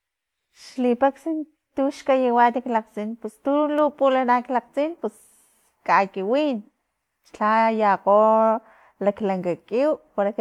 Xli paksan tuxkayiwat klakgtin pus tu lu pulana klakgtsin pus kakiwin lha yakgo laklanka kiw por